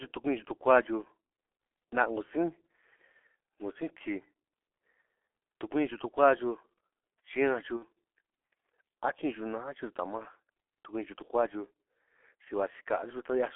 xuj tukwin xuj tukuá xuj, 'na' 'ngo sí 'ngo sí kij tukwin xuj tukuá xuj, chiñanj xuj achin xuj nnanj achin xuj tamanj tukwin xuj tukuá xuj, si ba sika' xuj ta 'hiaj